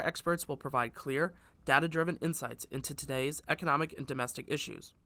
experts will provide clear, data driven insights into today's economic and domestic issues.